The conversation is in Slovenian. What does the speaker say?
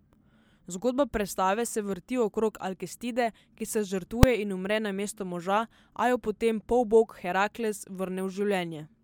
Zgodba predstave se vrti okrog Alkestide, ki se žrtvuje in umre namesto moža, a jo po tem polbog Herakles vrne v življenje.